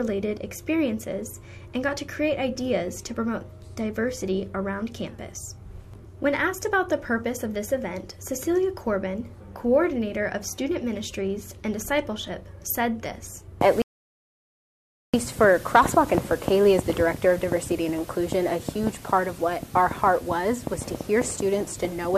related experiences and got to create ideas to promote diversity around campus. When asked about the purpose of this event, Cecilia Corbin, coordinator of student ministries and discipleship, said this. At least for Crosswalk and for Kaylee, as the director of diversity and inclusion, a huge part of what our heart was was to hear students to know what